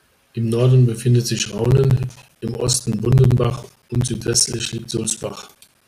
Im Norden befindet sich Rhaunen, im Osten Bundenbach und südwestlich liegt Sulzbach.